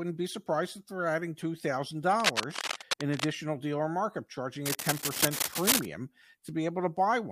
wouldn't be surprised if they're adding two thousand dollars in additional dealer markup, charging a ten percent premium to be able to buy